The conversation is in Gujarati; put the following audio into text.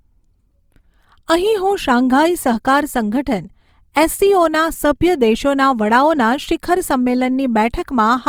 અહીં હું શાંઘાઈ સહકાર સંગઠન એસસીઓના સભ્ય દેશોના વડાઓના શિખર સંમલેનની બેઠકમાં